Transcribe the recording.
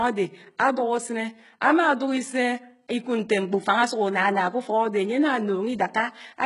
ádé áduk ásiné, ámá duk ísíné íkud nté mkpufáñ ásuk ánáná k'ùfók ádè, ányé áná ánuñ ídáká